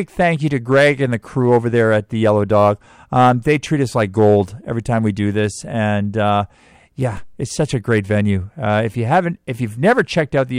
thank you to Greg and the crew over there at the Yellow Dog. Um, they treat us like gold every time we do this, and uh, yeah, it's such a great venue. Uh, if you haven't, if you've never checked out the